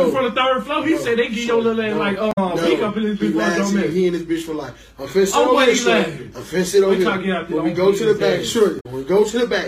from the third floor, he said they get your little ass like, um, pick up in this bitch lines. He, he and this bitch for life. Offensive here. Oh, on this shit. Offensive over here. When we go to the back, sure. When we go to the back,